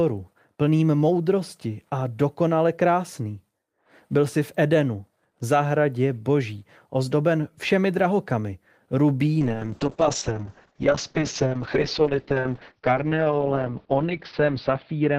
plným moudrosti a dokonale krásný. Byl si v Edenu, zahradě boží, ozdoben všemi drahokami, rubínem, topasem, jaspisem, chrysolitem, karneolem, onyxem, safírem,